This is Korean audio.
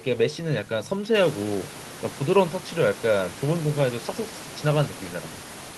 이렇게 메시는 약간 섬세하고 약간 부드러운 터치로 약간 좁은 공간에서 싹싹싹 지나가는 느낌이잖아.